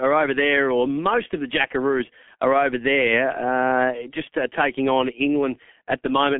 are over there, or most of the Jackaroos are over there, uh, just uh, taking on England at the moment